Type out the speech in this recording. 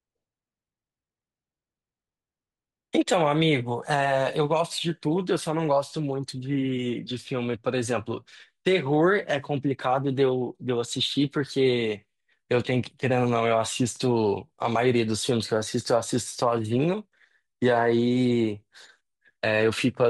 Então, amigo, é, eu gosto de tudo, eu só não gosto muito de, de filme, por exemplo. Terror é complicado de eu, de eu assistir, porque eu tenho que, querendo ou não, eu assisto, a maioria dos filmes que eu assisto, eu assisto sozinho, e aí é, eu fico,